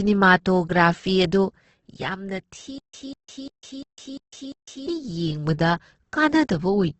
cinematography ꯑꯗꯨ ꯌꯥꯝꯅ ꯊꯤꯅ ꯌꯦꯡꯕꯗ ꯀꯥꯟꯅꯗꯕ ꯑꯣꯏꯈꯤ